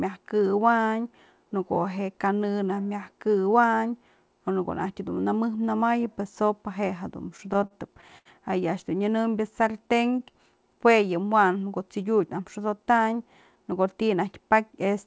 myaj këwanyë, në ko'o je'e kanë myaj këwanyë o në ko'o naj dun nëmëj nëmayë pues sopa je'e jedun xodotëp, a yë a'ax dun nyënëmbyë sarten jue yë wanëp në ko'o t'sëdyutë naj xodotanyë në ko'o ti'i naj pakyë este,